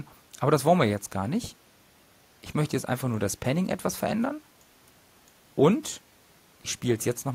Aber das wollen wir jetzt gar nicht. Ich möchte jetzt einfach nur das Panning etwas verändern. Und ich spiele es jetzt